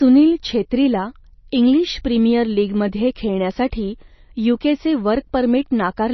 सुनील छेत्रीला English premier लीगमध्ये खेळण्यासाठी यू.के.चे वर्क परमिट नाकारले